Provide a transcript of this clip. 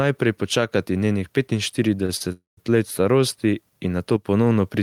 najprej počakati njenih petinštirideset let starosti in nato ponovno priti